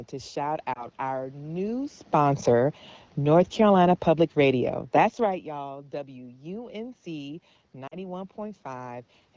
to shout out our new sponsor, North Carolina Public Radio. That's right, y'all. WUNC 91.5